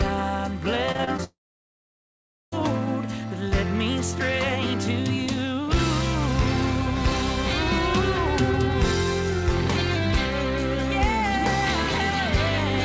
God bless road that led me straight